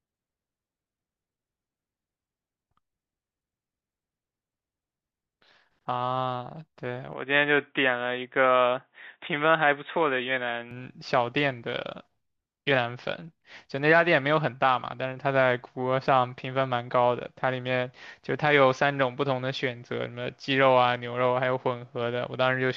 啊，对，我今天就点了一个评分还不错的越南小店的越南粉，就那家店没有很大嘛，但是它在谷歌上评分蛮高的。它里面就它有三种不同的选择，什么鸡肉啊、牛肉，还有混合的。我当时就